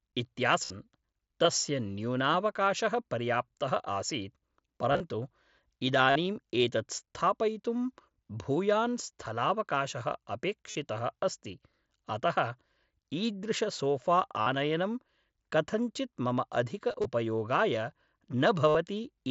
इत्यासन् तस्य न्यूनावकाशः पर्याप्तः आसीत् परन्तु इदानीं एतत् स्थापयितुं भूयान् स्थलावकाशः अपेक्षितः अस्ति अतः ईदृशसोफ़ा आनयनं कथञ्चित् मम अधिक उपयोगाय न भवति